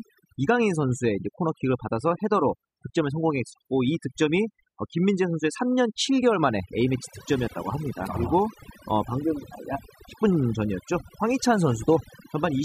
이강인 선수의 이제 코너킥을 받아서 헤더로 득점에 성공했고 이 득점이 어, 김민재 선수의 3년 7개월 만에 A 매치 득점이었다고 합니다. 그리고 아. 어, 방금 약 10분 전이었죠. 황희찬 선수도 전반